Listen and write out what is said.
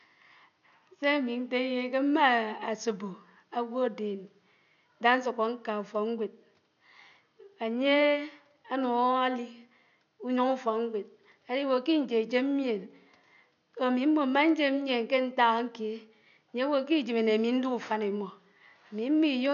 Sémí ñtéyé ké mmááá ásòbò ágwòdón dá nsùkó ñká ùfókñgwéd, ányèéé ánàñ álí ùyóñó ùfókñgwéd, álíwò kínjéjém mién. ámí mmò mé ajém mión ké ñták ánké, áyéwò kijém né ámí ñdé ùfán émò. ámí mmò iyò